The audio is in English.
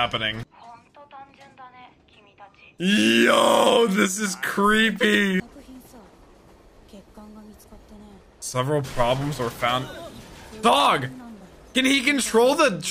happening? Yo, this is creepy! Several problems were found. Dog! Can he control the